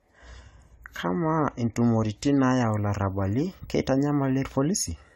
Kama intumoritin naayau ilarrabali, kitanyamal irpolisi?